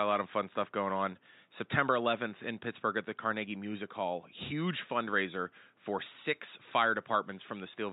a lot of fun stuff going on. September 11th in Pittsburgh at the Carnegie Music Hall, huge fundraiser for six fire departments from the Steel